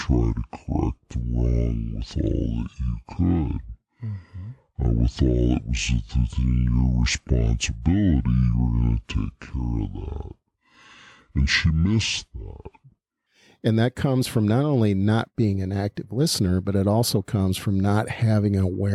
try to correct the wrong with all that you could, mm-hmm. uh, with all that was within your responsibility. You were going to take care of that. And she missed that. And that comes from not only not being an active listener, but it also comes from not having awareness